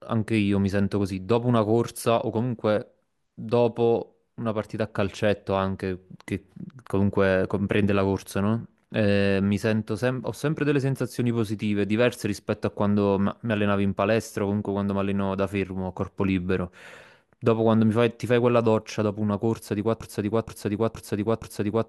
anche io mi sento così. Dopo una corsa o comunque dopo una partita a calcetto anche, che comunque comprende la corsa, no? Eh, mi sento sem- ho sempre delle sensazioni positive, diverse rispetto a quando m- mi allenavo in palestra o comunque quando mi alleno da fermo, a corpo libero. Dopo quando mi fai- ti fai quella doccia dopo una corsa di 4-5